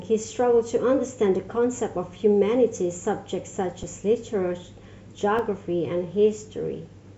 he struggled to understand the concept of humanities subjects such as literature geography and history